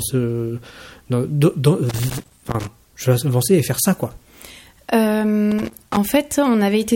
ce je vais avancer et faire ça, quoi. Euh, en fait, on avait été